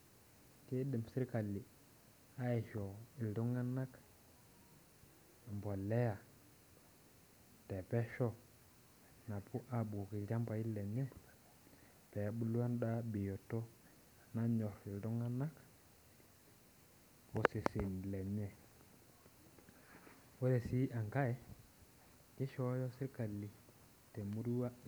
kidim serkali aishooyo embolea te pesho apik lchambai lenye pepuku entoki bioto nayor isesen ore su enkae nishooyo serkali temurua